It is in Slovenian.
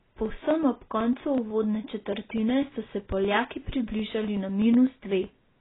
Povsem ob koncu uvodne četrtine so se Poljaki približali na minus dve.